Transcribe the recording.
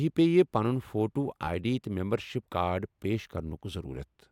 پٮ۪ہِ پنُن photo I D تہٕ membership card پیش کرنٗك ضروُرت ۔